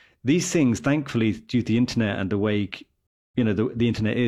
these things, thankfully, due to the internet and the way you know the, the internet is,